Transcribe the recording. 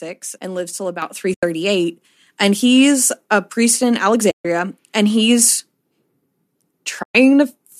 and lives till about 338. And he's a priest in Alexandria and he's trying to